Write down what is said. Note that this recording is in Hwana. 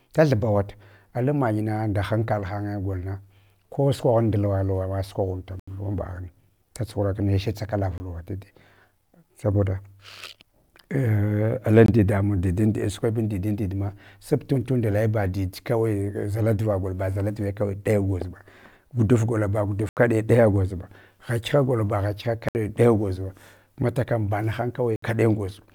da thuba wata, alan manyi na nda hankal han hanye golna kosukwaghan ndulwa luwa sukwagha und nda mulwan mbaghne, tsatsuhura kun neche tsakalava luwa tadiya, saboda ei alan didamun didin sukebun didin di ma sub tund tundle ba diel kawai zaladva gol ba zakadv gol ba zaladvawai daya gwozba, guduf gola ba guduf kaɗai ɗaya a gwoza ba, ghakiha gola ba ghakiha kadai ɗaya a gwozba, mata kam banahan kawai kaɗai an gwozba,